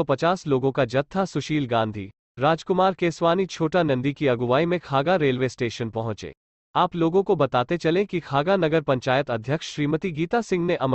150 लोगों का जत्था सुशील गांधी राजकुमार केसवानी छोटा नंदी की अगुवाई में खागा रेलवे स्टेशन पहुंचे आप लोगों को बताते चले कि खागा नगर पंचायत अध्यक्ष श्रीमती गीता सिंह ने